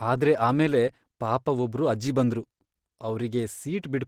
ಆದ್ರೆ ಆಮೇಲೆ ಪಾಪ ಒಬ್ರು ಅಜ್ಜಿ ಬಂದ್ರು, ಅವ್ರಿಗೆ ಸೀಟ್